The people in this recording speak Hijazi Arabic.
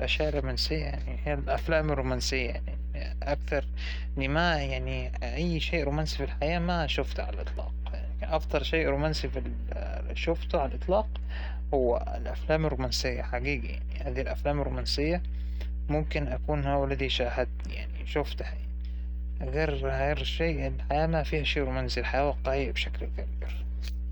طريف بعينه، يحضرنى الحين، لكن أعتقد أنه لازم نحنا كأفراد بالمجتمع نحاول نهون على بعض، ون- ونكون احنا الضحكة اللى تنرسم بوجوه الآخرين، إنه بس نساوى هيك، المجتمع بيتغير للأحسن، وبيصير أطرف فعلاً وأكثر تفاؤل.